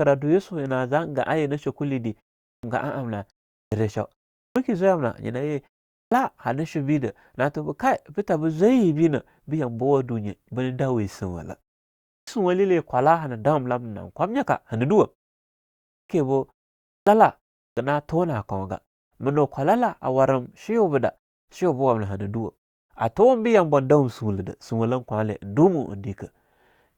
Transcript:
du yisunya nah zah ein gah'a yina shokule de nyim gah'a amna zere sho. Shumiki zwayamna nyena ye kwallah hana shubidah na tuba kai beta be zwaya yibe nah be yambowa dunye bin dwe sunwalah. sunwalale kwalah hana dawum lamnana einkwamnyakah hana duwam bekebo kwala hagana tuna kaunga ma nu kwalala a waram shuyubada, shuyubah wamna hana duwam, a tuwum be yambo ein dawum sunlah de, sunwallah kwahleh ein dumo ein dekah.